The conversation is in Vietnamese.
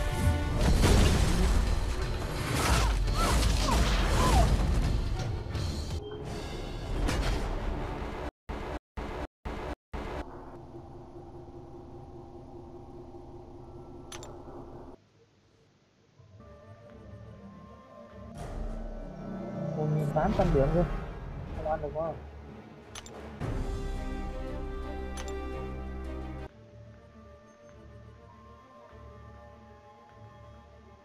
800 điểm thôi không ăn được không